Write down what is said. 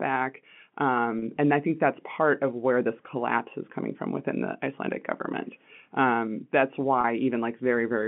back. Um, and I think that's part of where this collapse is coming from within the Icelandic government. Um, that's why even like very, very